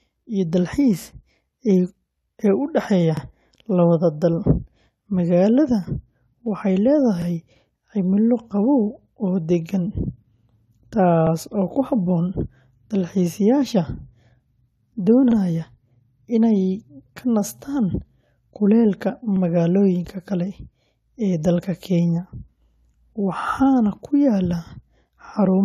iyo dalxiis ee u dhexeeya labada dal. Magaalada waxay leedahay cimilo qabow oo deggan, taas oo ku habboon dalxiisayaasha doonaya inay ka nastaan kuleylka magaalooyinka kale ee dalka Kenya, waxaana ku yaalla xarumo